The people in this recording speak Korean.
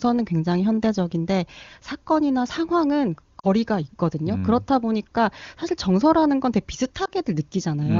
정서는 굉장히 현대적인데 사건이나 상황은 거리가 있거든요. 음. 그렇다 보니까 사실 정서라는 건 되게 비슷하게들 느끼잖아요.